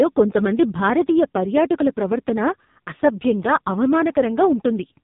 కొంతమంది భారతీయ పర్యాటకుల ప్రవర్తన అసభ్యంగా, అవమానకరంగా ఉంటుంది.